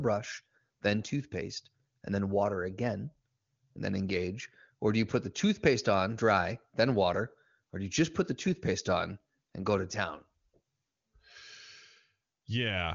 brush, then toothpaste, and then water again, and then engage, or do you put the toothpaste on dry, then water, or do you just put the toothpaste on and go to town? Yeah,